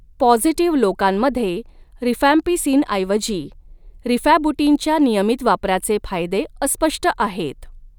Positive लोकांमध्ये रिफॅम्पिसिनऐवजी रिफॅबुटिनच्या नियमित वापराचे फायदे अस्पष्ट आहेत.